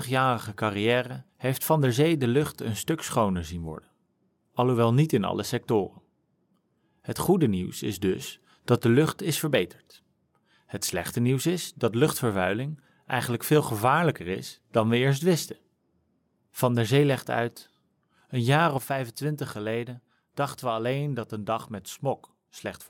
30-jarige carrière heeft Van der Zee de lucht een stuk schoner zien worden alhoewel niet in alle sectoren. Het goede nieuws is dus dat de lucht is verbeterd. Het slechte nieuws is dat luchtvervuiling eigenlijk veel gevaarlijker is dan we eerst wisten. Van der Zee legt uit: Een jaar of 25 geleden dachten we alleen dat een dag met smog slecht